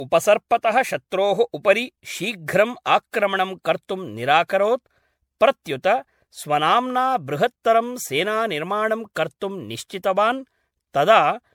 उपसर्पतः शत्रोः उपरि शीघ्रम् आक्रमणं कर्तुं निराकरोत्, प्रत्युत स्वनाम्ना बृहत्तरं सेनानिर्माणं कर्तुं निश्चितवान् तदा